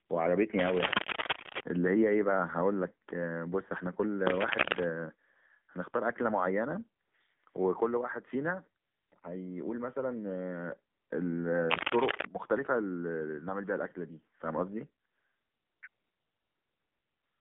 وعجبتني قوي يعني اللي هي ايه بقى هقول لك آه، بص احنا كل واحد آه، هنختار اكله معينه وكل واحد فينا هيقول مثلا آه، الطرق مختلفه اللي نعمل بيها الاكله دي فاهم قصدي